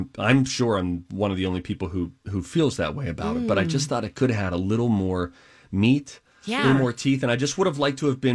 I'm I'm sure I'm one of the only people who who feels that way about mm. it, but I mm. just thought it could have had a little more meat yeah. a little more teeth. And I just would have liked to have been